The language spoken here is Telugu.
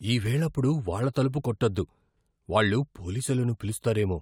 ఈ వేళప్పుడు వాళ్ళ తలుపు కొట్టొద్దు. వాళ్ళు పోలీసులను పిలుస్తారేమో.